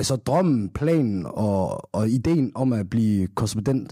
det så drømmen, planen og, og ideen om at blive korrespondent,